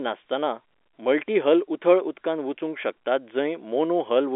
नासतना multi hull उथळ उदकांत वचूंक शकतात जंय मोनो हल